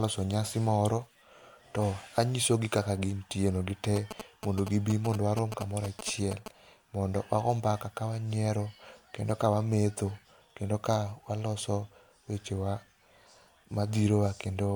loso nyasi moro, to anyisogi kaka gintieno gitee mondo gibii mondo warom kamorachiel, mondo wagoo mbaka ka wanyiero, kendo ka wametho, kendo ka waloso wechewa madhirowa kendo